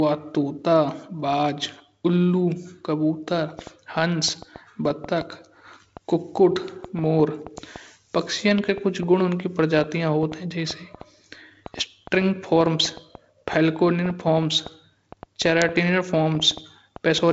तूता, बाज, उल्लू, कबूतर, हंस, बत्तख, कुक्कुड। मोर पखियन के कुछ गुण उनकी प्रजातिया होत ह जैसे स्टिंगफॉर्म्स, फेलकोलिनफॉर्म्स, चेराटिलन फॉर्म्स, पेसोरो